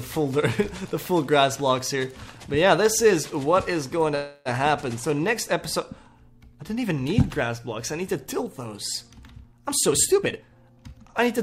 full the full grass blocks here. But yeah, this is what is going to happen. So next episode. I didn't even need grass blocks, I need to tilt those. I'm so stupid. I need to